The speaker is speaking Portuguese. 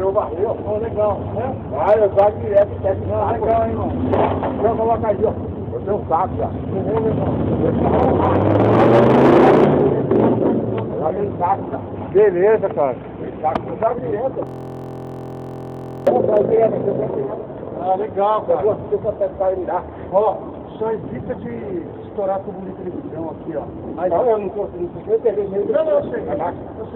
o barril. Ó, legal, né? Vai, eu saio direto, pega o saco. Legal, hein, irmão? Deixa eu colocar aí, ó. Eu tenho um saco já. Beleza, irmão? Joga em casa. Beleza, cara. Joga é direto. direto. Né? Ah, legal, cara. Eu vou pra testar lá. Ó, só evita de estourar mundo de televisão aqui, ó. Mas não, eu não consigo. Eu peguei Não, não, eu sei. Eu